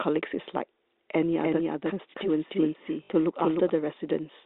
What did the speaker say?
colleagues is like any other constituency to look after the residents